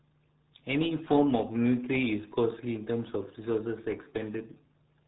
any form of mimicry is costly in terms of resources expended